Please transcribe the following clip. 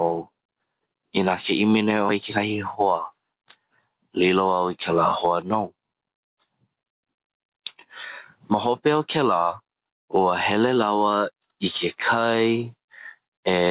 inā ke ʻimi nei ʻoe i kekahi hoa, lilo au i kēlā hoa. Mahope o kēlā us hele lāua i ke kai e